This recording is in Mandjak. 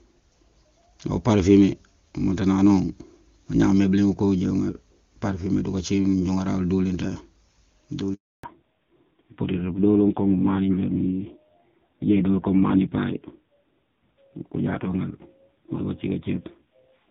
waw, uparëfime umënţandana wun, bañáan mebëliëng kowi ujee ujuŋëna. uparëfime duka ci pëjuŋaran wuldulin ţañ, dulin mpuriret pedowul koom umaani mjee idowul koom umáani paay uko jaţ uŋal aduka ci cacep